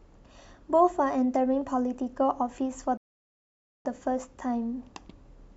both are entering Political Office for the first time